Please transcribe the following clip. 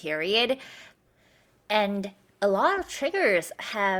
period, and a lot of triggers have